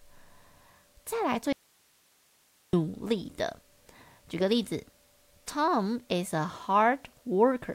再来最努力的。举个例子，Tom is a hard worker。